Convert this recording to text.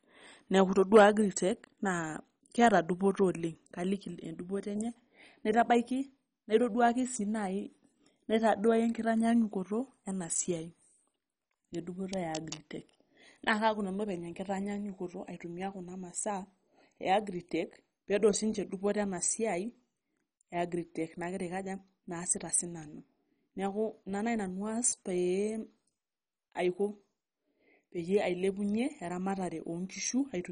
neku todua agritech naa keeta dupoto oleng kaaliki dupoto enye naitabaiki naitoduaki sii naai naitaduaya enkitanyanyukoto ena siai edupoto e agritech naa kaaku nanu openy enkitanyaanyukoto aitumia kuna masaa e agritech peedol sininche dupoto ena siai e agritech nagira aikaja naasita sinanu niaku ina naai nanu aas pee aiko peyie ailepunyie eramatare onkishu